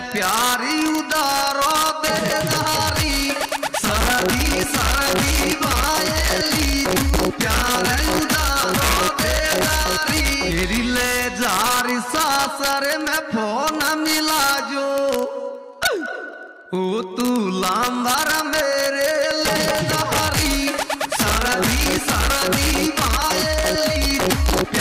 प्यारी उदारो देदारी सरदी सरदी बायली तू प्यार उदारो देदारी तेरी ले सासर में फोन मिला जो ओ तू लांबर मेरे ले दारी सरदी सरदी बायली तू